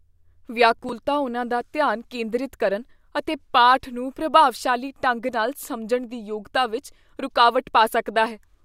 ਵਿਆਕੁਲਤਾ ਉਹਨਾਂ ਦਾ ਧਿਆਨ ਕੇਂਦਰਿਤ ਕਰਨ ਅਤੇ ਪਾਠ ਨੂੰ ਪ੍ਰਭਾਵਸ਼ਾਲੀ ਢੰਗ ਨਾਲ ਸਮਝਣ ਦੀ ਯੋਗਤਾ ਵਿੱਚ ਰੁਕਾਵਟ ਪਾ ਸਕਦਾ ਹੈ।